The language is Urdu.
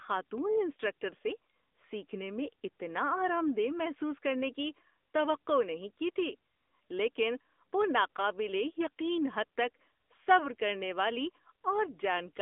خاتون انسٹرکٹر سے سیکھنے میں اتنا آرام دہ محسوس کرنے کی توقع نہیں کی تھی، لیکن وہ ناقابل یقین حد تک صبر کرنے والی اور جانکاری